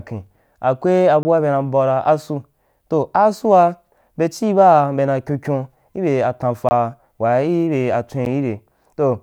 nyaken akweabua bena bau dan assu, toh assuu a be chii baa bena kyunkyun ibe a tanfa wa ibe tan fa wa ibe atswen ire, toh